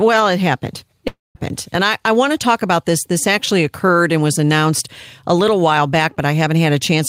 well, it happened. happened. And I, I want to talk about this. This actually occurred and was announced a little while back, but I haven't had a chance